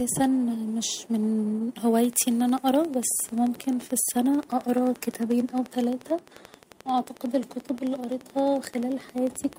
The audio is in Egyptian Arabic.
اساساً مش من هوايتي أن أنا أقرا بس ممكن في السنة أقرا كتابين او تلاتة و اعتقد الكتب اللي قريتها خلال حياتي